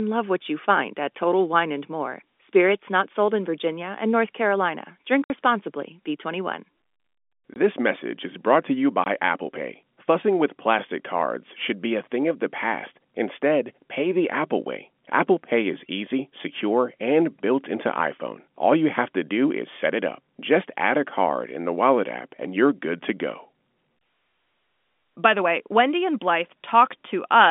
love what you find at Total Wine and More. Spirits not sold in Virginia and North Carolina. Drink responsibly. B21. This message is brought to you by Apple Pay. Fussing with plastic cards should be a thing of the past. Instead, pay the Apple way. Apple Pay is easy, secure, and built into iPhone. All you have to do is set it up. Just add a card in the wallet app and you're good to go. By the way, Wendy and Blythe talked to